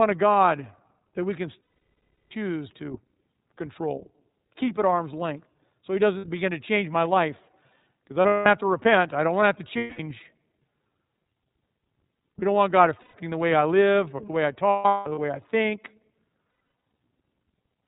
want a God that we can stubbornly choose to control, keep at arm's length, so He doesn't begin to change my life because I don't want to have to repent, I don't want to have to change. We don't want God affecting the way I live or the way I talk or the way I think